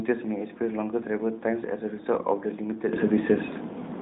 commuters may experience longer travel times as A result of the limited services